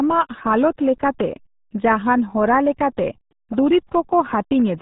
ᱟᱢᱟᱜ ᱦᱟᱞᱚᱛ ᱞᱮᱠᱟᱛᱮ ᱡᱟᱦᱟᱱ ᱦᱚᱨᱟ ᱞᱮᱠᱟᱛᱮ ᱫᱩᱨᱤᱵ ᱠᱚᱠᱚ ᱦᱟᱹᱴᱤᱧ